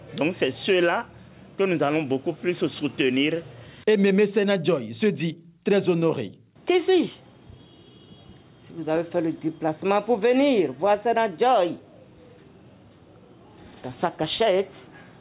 Donc c'est cela que nous allons beaucoup plus soutenir. Et Mémé Sena Joy se dit très honoré. suis-je si vous avez fait le déplacement pour venir voir Sénat Joy dans sa cachette,